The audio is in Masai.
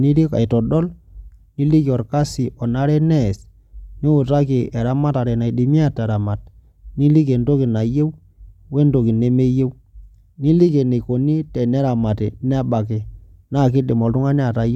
tenirik aitadol nikiki orkasi onare neas niutaki eramatare naidimi ataramat, niliki entoki nayieu we ntoki nemeyieu niliki entoki nayiau neramati nebaki na kidim oltungani atayiolo